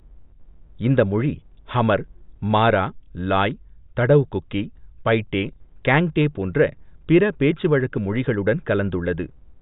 இந்த மொழி ஹமர், மாரா, லாய், தடௌ குக்கி, பைட்டே, கேங்டே போன்ற பிற பேச்சுவழக்கு மொழிகளுடன் கலந்துள்ளது.